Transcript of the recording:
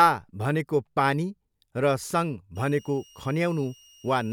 भनेको पानी र सङ भनेको खन्याउनु वा